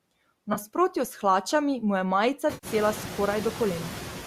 V nasprotju s hlačami mu je majica visela skoraj do kolen.